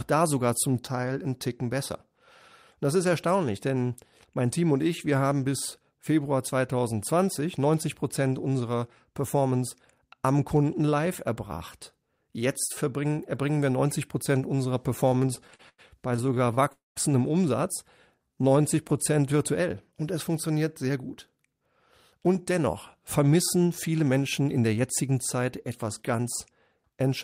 da sogar zum Teil einen Ticken besser. Und das ist erstaunlich, denn mein Team und ich, wir haben bis Februar 2020 90 Prozent unserer Performance am Kunden live erbracht. Jetzt erbringen wir 90 Prozent unserer Performance bei sogar wachsendem Umsatz, 90 Prozent virtuell. Und es funktioniert sehr gut. Und dennoch vermissen viele Menschen in der jetzigen Zeit etwas ganz